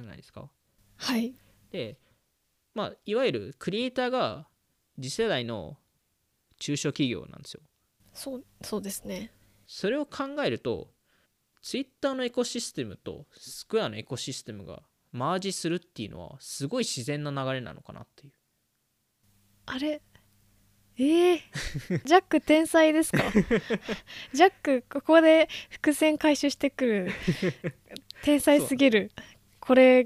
ゃないですか。はい、で、まあ、いわゆるクリエイターが次世代の中小企業なんですよ。そうそうですねそれを考えるとツイッターのエコシステムとスクエアのエコシステムがマージするっていうのはすごい自然な流れなのかなっていう。あれえー、ジャック天才ですか ジャックここで伏線回収してくる天才すぎるこれ